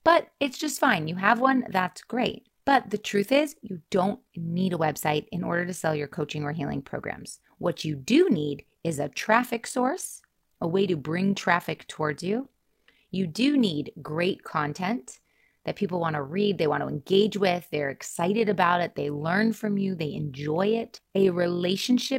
but it's just fine. You have one, that's great. But the truth is, you don't need a website in order to sell your coaching or healing programs. What you do need is a traffic source, a way to bring traffic towards you. You do need great content that people want to read, they want to engage with, they're excited about it, they learn from you, they enjoy it. A relationship